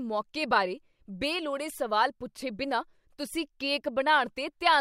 ਮੌਕੇ ਬਾਰੇ ਬੇਲੋੜੇ ਸਵਾਲ ਪੁੱਛੇ ਬਿਨਾਂ ਤੁਸੀਂ ਕੇਕ ਬਣਾਉਣ 'ਤੇ ਧਿਆਨ